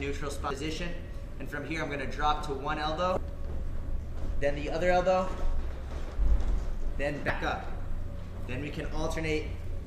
neutral spine position. And from here, I'm gonna drop to one elbow, then the other elbow, then back up. Then we can alternate